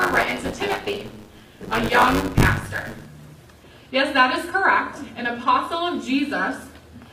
were written to Timothy, a young pastor. Yes, that is correct. An apostle of Jesus